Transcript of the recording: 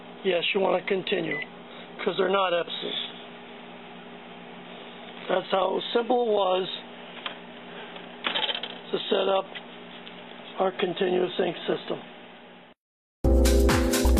Yes, you want to continue, because they're not Epson. That's how simple it was to set up our continuous ink system.